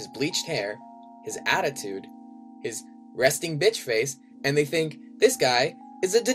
his bleached hair, his attitude, his resting bitch face, and they think, this guy is a